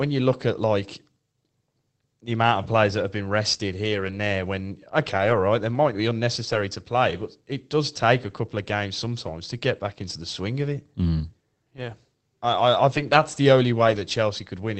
when you look at like the amount of players that have been rested here and there, when okay, all right, they might be unnecessary to play, but it does take a couple of games sometimes to get back into the swing of it. Mm. Yeah. I, I think that's the only way that Chelsea could win